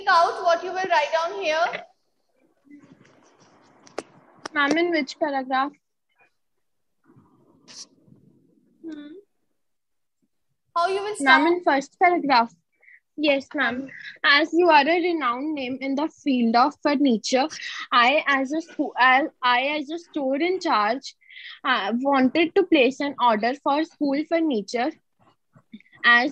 out what you will write down here. Ma'am, in which paragraph? Hmm. How you will start? Ma'am, in first paragraph. Yes, ma'am. As you are a renowned name in the field of furniture, I, as a school, I, as a store in charge, uh, wanted to place an order for school furniture. As